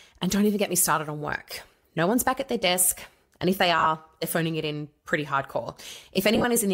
And don't even get me started on work. No one's back at their desk. And if they are, they're phoning it in pretty hardcore. If anyone is in the